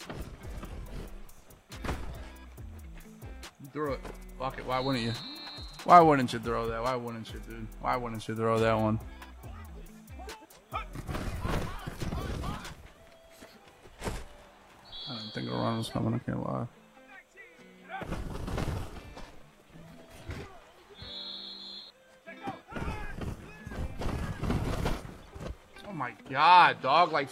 Throw it. Fuck it. Why wouldn't you? Why wouldn't you throw that? Why wouldn't you, dude? Why wouldn't you throw that one? I didn't think a run was coming. I can't lie. my god, dog. Like,